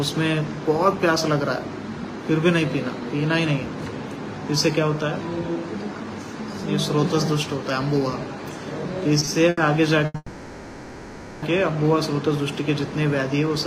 उसमें बहुत प्यास लग रहा है फिर भी नहीं पीना पीना ही नहीं इससे क्या होता है ये स्रोतस दुष्ट होता है अम्बुआ तो इससे आगे जाके अम्बुआ स्रोतस दुष्ट के जितने व्याधि है वो